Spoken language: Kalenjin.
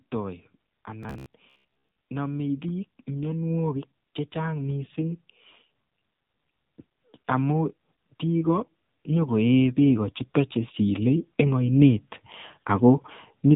ikoitoi anan nomei biik miyonwokik chechang' mising' amu biko nyikoe beko chuto chesilei eng' oinet ako